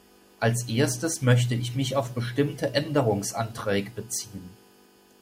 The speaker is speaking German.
Als Erstes möchte ich mich auf bestimmte Änderungsanträge beziehen.